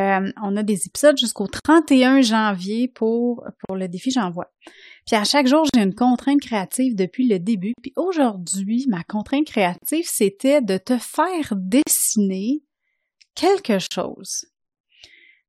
euh, on a des épisodes jusqu'au 31 janvier pour, pour le défi J'envoie. Puis à chaque jour, j'ai une contrainte créative depuis le début. Puis aujourd'hui, ma contrainte créative, c'était de te faire dessiner quelque chose.